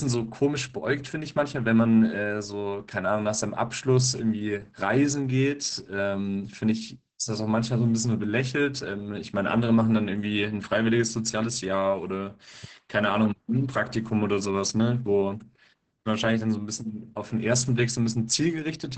so komisch beäugt finde ich manchmal, wenn man äh, so, keine Ahnung, nach seinem Abschluss irgendwie reisen geht, ähm, finde ich, ist das auch manchmal so ein bisschen nur belächelt. Ähm, ich meine, andere machen dann irgendwie ein freiwilliges soziales Jahr oder, keine Ahnung, ein Praktikum oder sowas, ne, wo wahrscheinlich dann so ein bisschen auf den ersten Blick so ein bisschen zielgerichteter